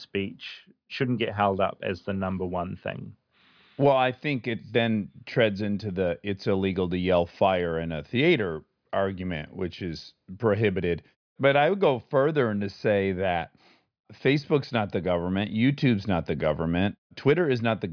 speech shouldn't get held up as the number one thing. Well, I think it then treads into the it's illegal to yell fire in a theater argument, which is prohibited. But I would go further and to say that Facebook's not the government. YouTube's not the government. Twitter is not the